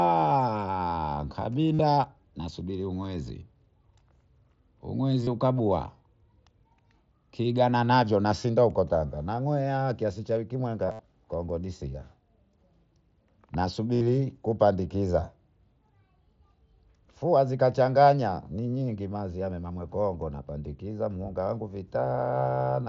kabinda nasubiri mwezi umwezi ukabwa kigananavyo nasindokotanga nasubiri kupandikiza fua zikachanganya ni nyingi maziame napandikizamuungawangu na